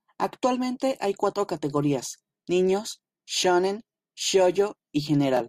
Actualmente hay cuatro categorías: niños, "shōnen", "shōjo" y general.